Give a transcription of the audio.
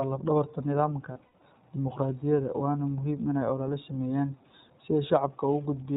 waa laf-dhabarta nidaamka dimuqraadiyadda, waana muhiim in ay olole sameeyaan si ay shacabka ugu gudbiyaan